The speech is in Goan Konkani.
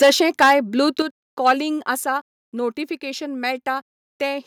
जशें कांय ब्लूतूथ कॉलिंग आसा, नोटिफिकेशन मेळटा, ते